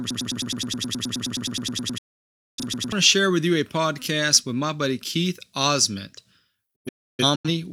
Roberson. want to share with you a podcast with my buddy Keith Osment with Omni